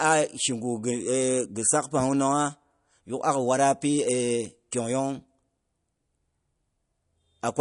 shigu ghi sak kha amsei yu, toh ga'a shigu ghi sak pang yu nongya, yuk a ghi warapi e kyongyong, a